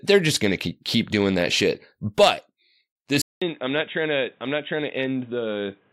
They're just going to keep doing that shit. But this isn't, I'm not trying to, I'm not trying to end the,